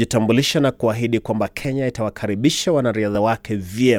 kujitambulisha na kuahidi kwamba Kenya itawakaribisha wanariadha wake vyema